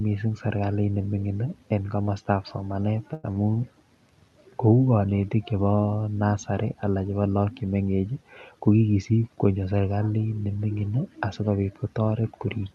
kit neming'in en kamastab somanet kouu kanetutik cheuu chebo nasari anan ko chemengech ih kokikisib konyo serkalit neming'in ih asikobit kotaret